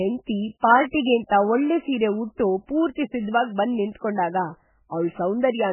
ಹೆಂಡ್ತಿ ಪಾರ್ಟಿಗೇಂತ ಒಳ್ಳೆ ಸೀರೆ ಉಟ್ಟು ಪೂರ್ತಿ ಸಿದ್ಧವಾಗ್‌ ಬಂದ್‌ ನಿಂತ್ಕೊಂಡಾಗ ಅವ್ಳ್ ಸೌಂದರ್ಯ